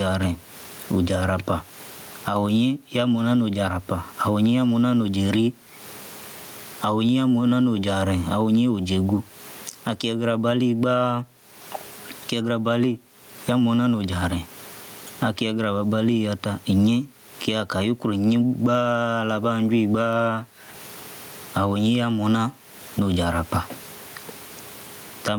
ojah-ren, ojah-rapah, ah-winyi yah mornah no-jah arapah, ah-winyi yah momah nojei ori, ah-winyi yah-morna nojah aren, akie-gra babali yatah, inyi, kiaka yu-kruor inyi gbaah alaba-chwuinyi gbaaah, ah-winyi yah mornah no-jah-rapah,